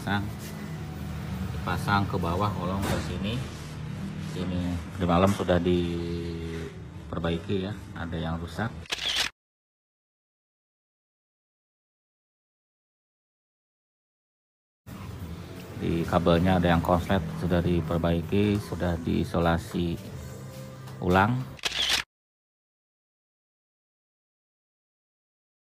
dipasang ke bawah kolong ke sini, sini. Di malam sudah diperbaiki ya, ada yang rusak. di kabelnya ada yang konslet sudah diperbaiki sudah diisolasi ulang